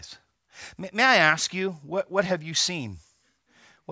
May, may I ask you, what, what have you seen? What